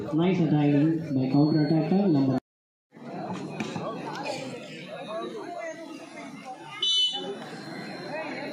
nice attacking by counter attacker number